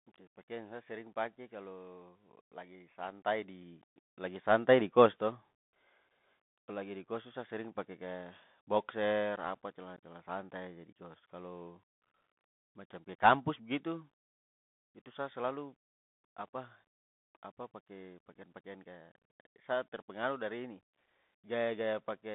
Ok, pakaian yang sa sering pake kalo lagi santai di lagi santai di- kost to, lagi di kost tu sa sering pake kaya boxer, apa celana-celana santai aja di kost. Kalo macam ke kampus begitu, itu sa selalu apa apa- pake pakaian-pakaian kaya, sa terpengaruh dari ini gaya-gaya